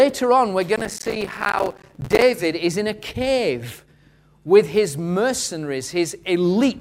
Later on, we're going to see how David is in a cave with his mercenaries, his elite